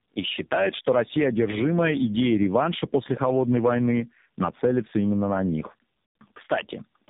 и считает, что Россия, одержимая идеей реванша после Холодной войны, нацелится именно на них. Кстати,